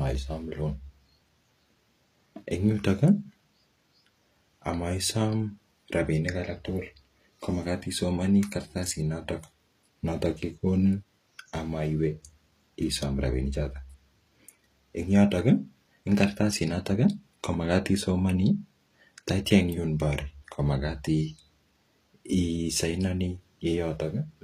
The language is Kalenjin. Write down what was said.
amaisom loan. Eng yutok, amaisom rabinik alak tugul, ko magat isomani kartasit notok-notok kikikonin amaiwe isom rabinik chotok. Ing yotok, eng kartasit notok, ko magat isomani, tatyaa eng yun bore, ko magat isianani ye yotok